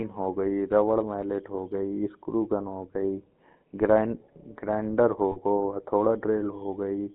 हो गई। Rubber mallet हो गई, स्क्रू गन हो गई, ग्राइंडर हो गई, हथौड़ा ड्रिल हो गई,